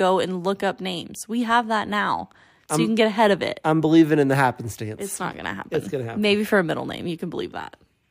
go and look up names. We have that now. So I'm, you can get ahead of it. I'm believing in the happenstance. It's not going to happen. It's going to happen. Maybe for a middle name, you can believe that.